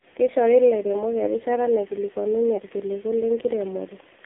Keishori lairemok erishata naikilikuanunye irkiliku lenkiremore